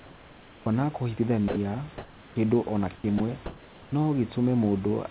kuona kũhĩtithania kĩndũ ona kĩmwe no gĩtũme mũndũ